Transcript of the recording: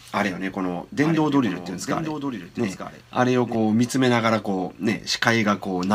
あれよねこの電動ドリルっていうんですかあれねあれをこう見つめながらこうね視界がこう